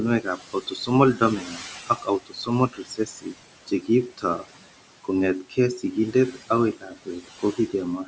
Oratinwekab autosomal dominant ak Autosomal recessive che kiipto kong'etke sigindet akoi lakwet ko kikemwa.